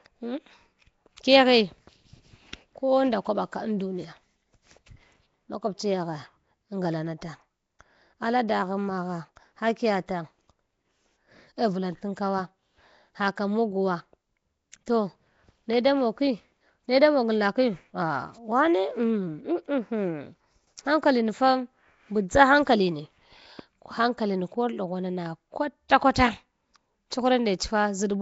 keghi ko nda kwaba ka an duniya makwabiyagha da ngalanata ala dagham magha hakiya tam erla t’ kawa haka moguwa toh neda mogki, ne da moge nelaki ah wane ang hankalinfa bdʒa hankaline kur hankalin kol ɗughuwana na kwata kwata chuhra ndech fa ʒaɗbu